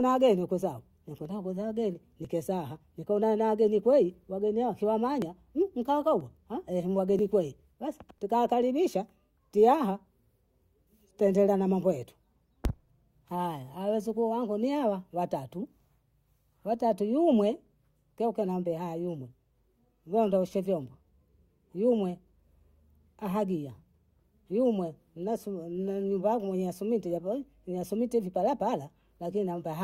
wageni huku zao, nikunda kwanza wageni nike saha, nikaona na wageni kwei, wageni kila mwanya nkawakogo, ni wageni kwei, basi tukawakaribisha tihaa, tendelea na mambo yetu, aya hawa wazukuu wangu ni hawa watatu, watatu yumwe kiaka nambia yumwe, nenda oshe vyombo, yumwe ahagia, yumwe nyumba mwenye masunuti yapa hii, mwenye masunuti viparapara lakini naamba